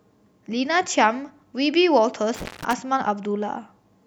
Lina Chiam Wiebe Wolters Azman Abdullah